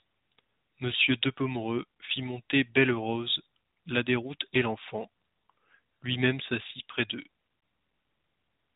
Monsieur de Pomereux fit monter Belle-Rose, la Déroute et l'enfant ; lui-même s'assit près d'eux.